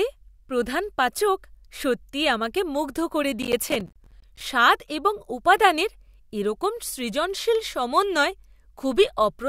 প্রধান পাচক সত্যিই আমাকে মুগ্ধ করে দিয়েছেন; স্বাদ এবং উপাদানের এরকম সৃজনশীল সমন্বয় খুবই